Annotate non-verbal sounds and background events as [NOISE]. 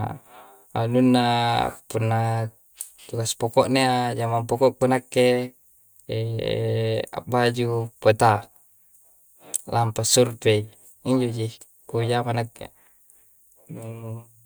anunna, punna tugas poko'na iyya, jamang pokokku nakke [HESITATION] a'baju peta. Lampa survei, injo ji kujama nakke. Nu